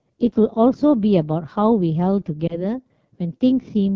it will also be about how we held together when things seems